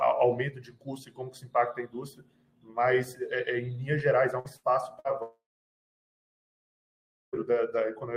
aumento de custo e como que se impacta a indústria, mas é, é, em linhas gerais há um espaço para avanço da, da, economia